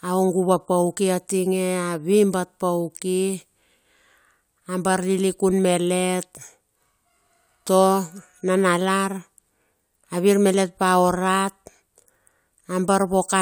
aonguve pauk ia tinge a vi bat batpauki, ambar lilikun melet uto ananalar, vir malet pa orat. Abar vuoka